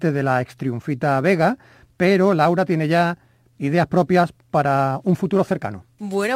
de la extriunfita Vega, pero Laura tiene ya ideas propias para un futuro cercano. Bueno,